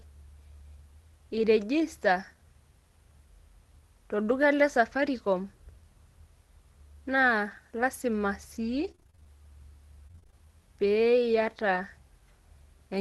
iregister tolduka le safaricom naa lasima sii pee iyata